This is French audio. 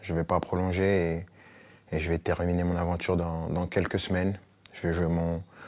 Je ne vais pas prolonger et, je vais terminer mon aventure dans, quelques semaines. Je vais jouer